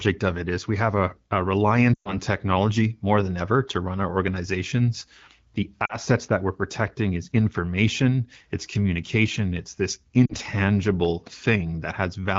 of it is we have a, a reliance technology more than ever to run our organizations the assets that we're protecting is information, it's communication, it's this intangible thing that has